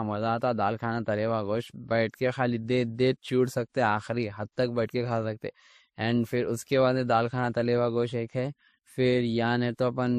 مزہ آتا! دال کھانا، تلیہ گوشت، بیٹھ کے آخری حد تک کھا سکتے۔ اور پھر اس کے بعد دال کھانا، تلیہ گوشت ایک ہے؛ پھر یا نہیں تو ہم